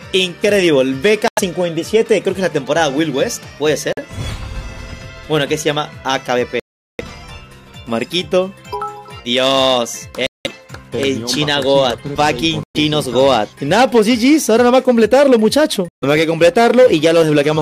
Incredible. Beca 57, creo que es la temporada Will West, puede ser. Bueno, ¿qué se llama AKBP. Marquito. Dios. Ey, en China Goat. Fucking chinos Goat. Nada, pues GG's. Ahora nada más completarlo, muchacho. más que completarlo y ya lo desbloqueamos